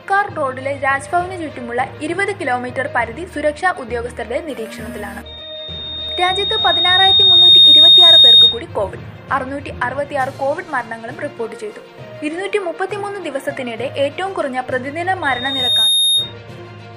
ഗുപ്കാർ റോഡിലെ രാജ്ഭവന് ചുറ്റുമുള്ള ഇരുപത് കിലോമീറ്റർ പരിധി സുരക്ഷാ ഉദ്യോഗസ്ഥരുടെ നിരീക്ഷണത്തിലാണ് രാജ്യത്ത് പതിനാറായിരത്തി മുന്നൂറ്റി ഇരുപത്തിയാറ് പേർക്ക് കൂടി കോവിഡ് അറുന്നൂറ്റി അറുപത്തിയാറ് കോവിഡ് മരണങ്ങളും റിപ്പോർട്ട് ചെയ്തു ഇരുന്നൂറ്റി മുപ്പത്തിമൂന്ന് ദിവസത്തിനിടെ ഏറ്റവും കുറഞ്ഞ പ്രതിദിന മരണനിരക്കാണിത്